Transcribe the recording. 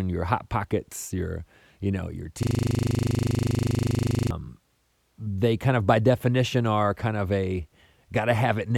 your hot pockets, your, you know, your TV Um, they kind of by definition are kind of a got to have it